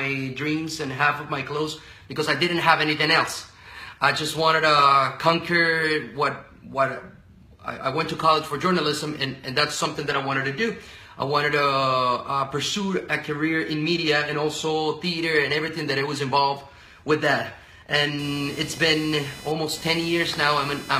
my dreams and half of my clothes because I didn't have anything else. I just wanted to conquer what what I, I went to college for journalism, and, and that's something that I wanted to do. I wanted to uh, pursue a career in media and also theater and everything that it was involved with that. And it's been almost 10 years now. I'm, an, I'm